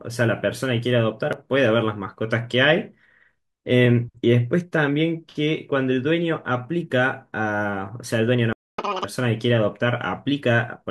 o sea, la persona que quiere adoptar, pueda ver las mascotas que hay Em, y después también que cuando el dueño aplica a, o sea, el dueño no, perdón, la persona que quiere adoptar aplica, por